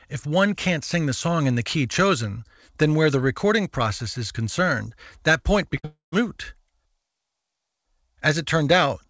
if one can't sing the song in the key chosen, then where the recording process is concerned, that point becomes moot. As it turned out,